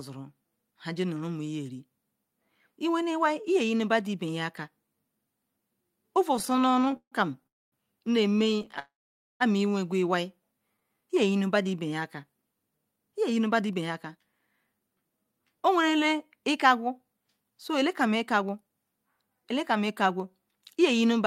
iwene iwan iya yin nu badon iben óker ova osumunu feam na menl am ijigul iwai iyayin bado iben aker owen run ikagul so iyeyin ba